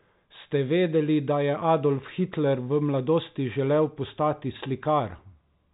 Ste vedeli, da je Adolf Hitler v mladosti želel postati slikar?